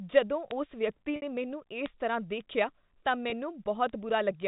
ਜਦੋਂ ਉਸ ਵਿਅਕਤੀ ਨੇ ਮੈਨੂੰ ਇਸ ਤਰ੍ਹਾਂ ਦੇਖਿਆ ਤਾਂ ਮੈਨੂੰ ਬਹੁਤ ਬੁਰਾ ਲੱਗਦਾ ਹੈ।